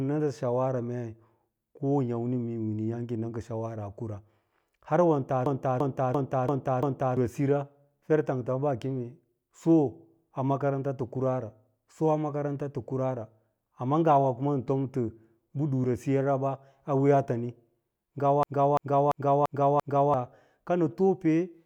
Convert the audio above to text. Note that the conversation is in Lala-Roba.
nasɚ shawara mee winyààgɚ yi na ngɚ shawara a kura har ngawa tasema ɗiwasira, fer tang-tangwa ɓaa keme so a makaranta tɚ kurara, so’a makaranta tɚ kurara, amma ɚn tom tɚ bɚ ɗu rasiraɓa a wiiyaa tani, ngawa ngaa kam nɚ too pele.